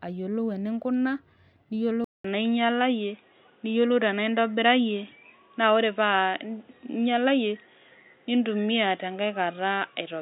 aayiolou eninkuna. niyiolou tenaa ingialayie. niyiolou tenaa intobirayie. naa ore paa ingialeyie nintumia te nkae kata